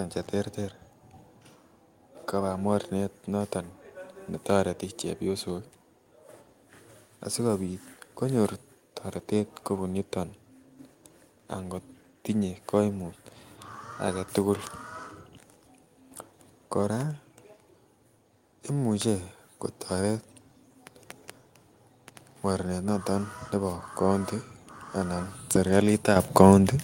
cheterter koba mornet noton netoreti chepyosok asikobit konyor toretet kobun yuton ak ngot tinye koimut aketugul kora imuche kotoret mornet noton nebo county anan serkalit ab county